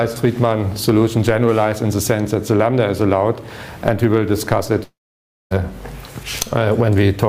Friedmann solution, generalized in the sense that the lambda is allowed, and we will discuss it uh, uh, when we talk